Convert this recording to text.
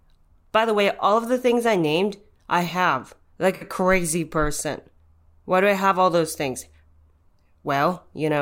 By the way, all of the things I named, I have like crazy person. Why do I have all those things? well, you